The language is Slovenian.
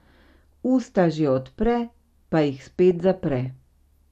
Usta že odpre, pa jih spet zapre.